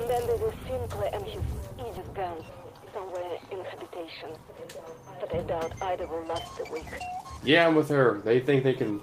then there's a and his idiot with guns somewhere in habitation. But I doubt either will last a week. Yeah, I'm with her. They think they can